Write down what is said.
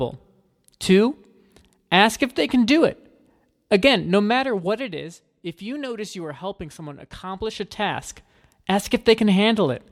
Two, ask if they can do it. Again, no matter what it is, if you notice you are helping someone accomplish a task, ask if they can handle it.